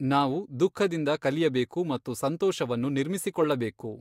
ನಾವು ದುಃಖದಿಂದ ಕಲಿಯಬೇಕು ಮತ್ತು ಸಂತೋಷವನ್ನು ನಿರ್ಮಿಸಿಕೊಳ್ಳಬೇಕು.